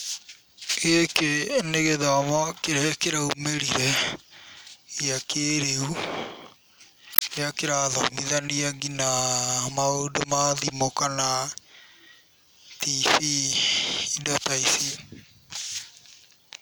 Gĩkĩ nĩ gĩthomo kĩrĩa kĩraumĩrire, gĩa kĩĩrĩu kĩrĩa kĩrathomithanio maũndũ ma thimũ kana tv indo ta ici.